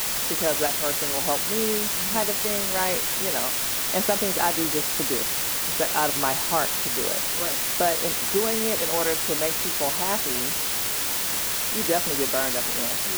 because that person will help me, mm-hmm. kind of thing, right? You know, and some things I do just to do. It's out of my heart to do it. Right. But in doing it in order to make people happy, you definitely get burned at the end. Yeah.